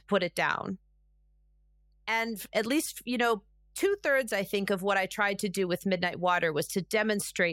put it down. And at least, you know, two thirds, I think, of what I tried to do with Midnight Water was to demonstrate